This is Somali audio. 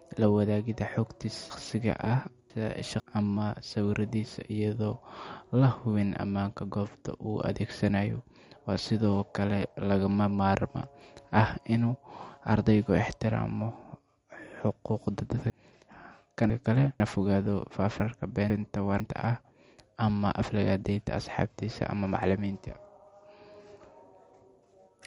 la wadaagidda xogtiisa shakhsiga ah ama sawiradiisa iyadoo aan la hubin ammaanka goobta uu adeegsanayo. Waxaa sidoo kale lagama maarmaan ah inuu ardaygu ixtiraamo xuquuqda dadka kale, kana fogaado faafinta warar been ah ama aflagaadeynta asxaabtiisa ama macallimiinta.